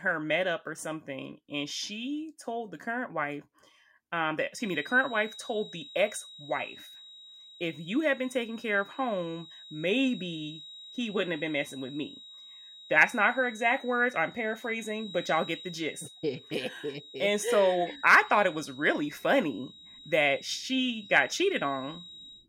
her met up or something, and she told the current wife um, that excuse me, the current wife told the ex-wife, if you had been taking care of home, maybe he wouldn't have been messing with me. That's not her exact words. I'm paraphrasing, but y'all get the gist. and so I thought it was really funny that she got cheated on